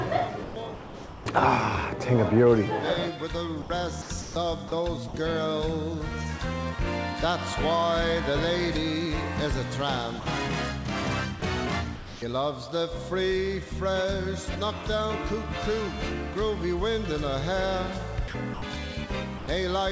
Ah, thing of beauty with the rest of those girls. That's why the lady is a tramp. She loves the free, fresh, knockdown, cuckoo, groovy wind in her hair. Hey, life